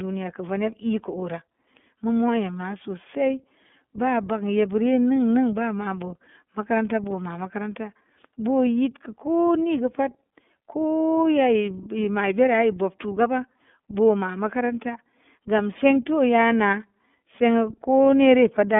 daniya kə vanie’ koo’ rə mo'o’ mun ye ma sosai bagə ye buri nne nneŋ bama bu makaranta buma makaranta bue’ kut ko'o’ ne bu pat ko'o’ yal me'i berə boh tu gaba laima makaranta gam se'ng tun ya nasenga ku ne’ re’ pa da